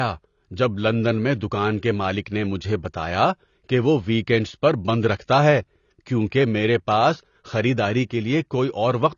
گیا جب لندن میں دکان کے مالک نے مجھے بتایا کہ وہ ویک اینڈز پر بند رکھتا ہے، کیونکہ میرے پاس خریداری کے لیے کوئی اور وقت